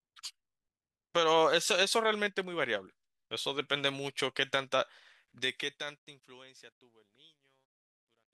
Pero eso, eso realmente es muy variable. Eso depende mucho qué tanta, de qué tanta influencia tuvo el niño durante